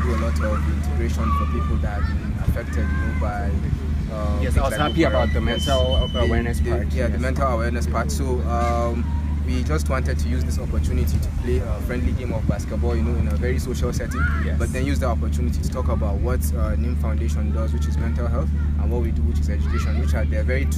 do a lot of integration for people that have been affected, you know, by uh, yes, I was happy about the mental awareness the, part. Yeah, yes. the mental awareness part. So um, we just wanted to use this opportunity to play a friendly game of basketball, you know, in a very social setting. Yes. But then use the opportunity to talk about what uh, Neem Foundation does, which is mental health, and what we do, which is education, which are the very two